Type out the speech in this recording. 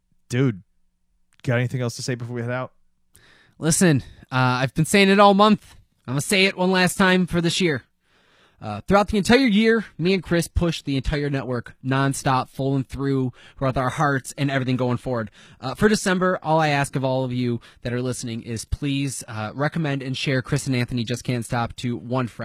dude Got anything else to say before we head out? Listen, uh, I've been saying it all month. I'm going to say it one last time for this year. Uh, throughout the entire year, me and Chris pushed the entire network nonstop, full and through, with our hearts and everything going forward. Uh, for December, all I ask of all of you that are listening is please uh, recommend and share Chris and Anthony Just Can't Stop to one